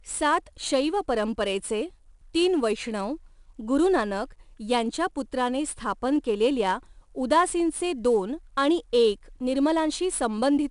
सात शैव परंपरेचे, तीन वैष्णव, गुरु नानक यांच्या पुत्राने स्थापन केलेल्या उदासींचे दोन आणि एक निर्मलांशी संबंधित